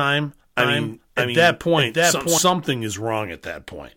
time. I mean, at that point, some, something is wrong at that point